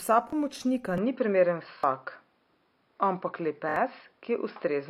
psa pomočnika ni primeren vsak, ampak le pes, ki je ustrezno